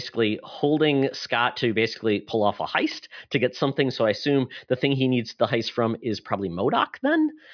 basically holding Scott to basically pull off a heist to get something. So I assume the thing he needs the heist from is probably MODOK then.